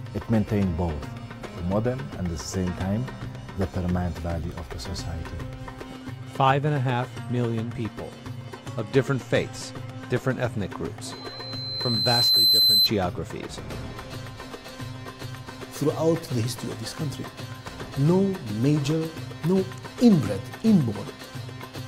It maintained both the modern and at the same time the permanent value of the society. Five and a half million people of different faiths, different ethnic groups, from vastly different geographies, throughout the history of this country. No major, no inbred, inborn